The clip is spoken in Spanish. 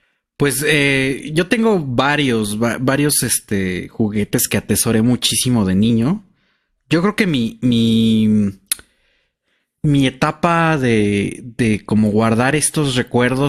Pues eh, yo tengo varios, varios este, juguetes que atesoré muchísimo de niño. Yo creo que mi, mi, mi etapa de, de como guardar estos recuerdos